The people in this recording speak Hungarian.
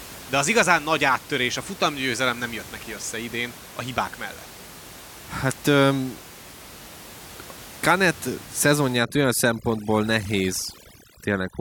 de az igazán nagy áttörés, a futamgyőzelem nem jött neki össze idén a hibák mellett. Hát um, Kanet szezonját olyan szempontból nehéz tényleg